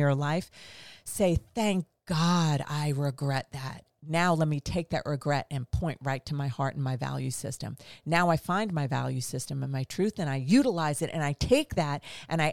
your life say thank God, I regret that now let me take that regret and point right to my heart and my value system. Now I find my value system and my truth and I utilize it and I take that and I